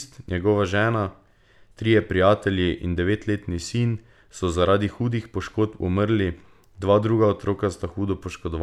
njegova žena, trije prijatelji in devetletni sin, so zaradi hudih poškodb umrli, dva druga otroka sta hudo poškodovana.